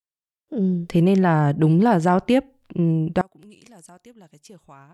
ừ. thế nên là đúng là giao tiếp ừ, tao cũng nghĩ là giao tiếp là cái chìa khóa